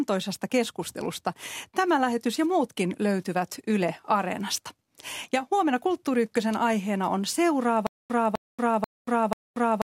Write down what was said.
antoisasta keskustelusta. Tämä lähetys ja muutkin löytyvät Yle Areenasta. Ja huomenna Kulttuuri Ykkösen aiheena on seuraava.